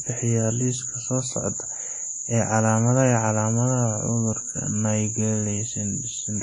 bixiyaa liiska soo socda ee calaamadaha iyo calaamadaha cudurka Naegeli syndrome.